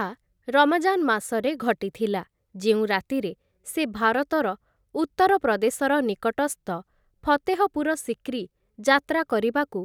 ରମଜାନ ମାସରେ ଘଟିଥିଲା, ଯେଉଁ ରାତିରେ ସେ ଭାରତର ଉତ୍ତରପ୍ରଦେଶର ନିକଟସ୍ଥ ଫତେହପୁର ସିକ୍ରି ଯାତ୍ରା କରିବାକୁ,